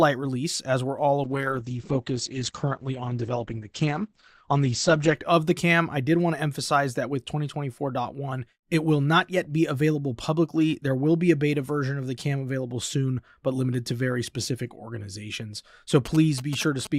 light release. As we're all aware, the focus is currently on developing the cam. On the subject of the cam, I did want to emphasize that with 2024.1, it will not yet be available publicly. There will be a beta version of the cam available soon, but limited to very specific organizations. So please be sure to speak